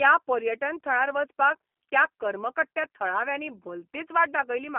त्या पर्यटन थळार वचपाक त्या कर्मकट्ट्या थळाव्यांनी भलतीच वाट दाखयली